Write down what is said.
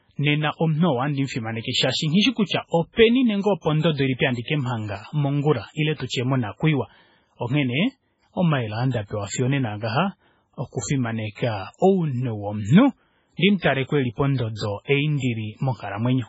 nena omunhu oo ohandi mufimaneke shaashi nghishi kutya openi nenge opondodo ilipi handi kemuhanga mongula ile tutye monakwiiwa onghene omayele aandapewa fiyo onena ngaha okufimaneka ounhu womunhu ndimutaleko eli pondodo ei ndili monghalamwenyo.